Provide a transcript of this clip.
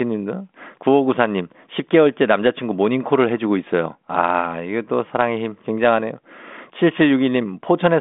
프리티님도. 9594님, 10개월째 남자친구 모닝콜을 해주고 있어요. 아, 이게 또 사랑의 힘 굉장하네요. 7 7 6 2님 포천에서